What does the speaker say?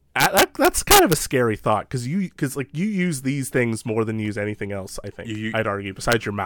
that, that's kind of a scary thought because you because like you use these things more than you use anything else. I think you, you, I'd argue besides your